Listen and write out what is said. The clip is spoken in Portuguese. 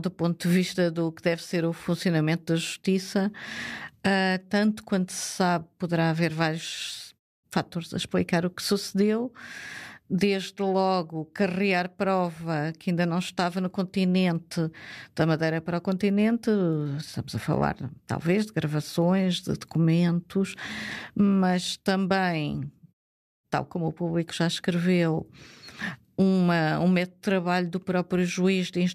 do ponto de vista do que deve ser o funcionamento da justiça. Uh, tanto quanto se sabe, poderá haver vários fatores a explicar o que sucedeu. Desde logo, carrear prova que ainda não estava no continente, da Madeira para o continente, estamos a falar talvez de gravações, de documentos, mas também, tal como o público já escreveu, uma, um método de trabalho do próprio juiz de